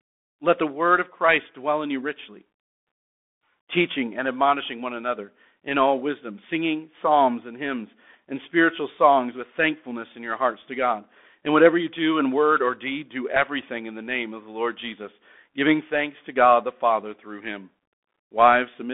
Let the word of Christ dwell in you richly, teaching and admonishing one another in all wisdom, singing psalms and hymns and spiritual songs with thankfulness in your hearts to God. And whatever you do in word or deed, do everything in the name of the Lord Jesus, giving thanks to God the Father through him. Wives, submit